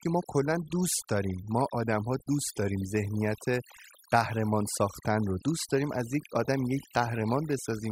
که ما کلا دوست داریم ما آدم ها دوست داریم ذهنیت قهرمان ساختن رو دوست داریم از یک آدم یک قهرمان بسازیم